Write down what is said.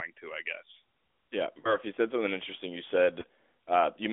to, I guess. Yeah, Murph, you said something interesting. You said uh, you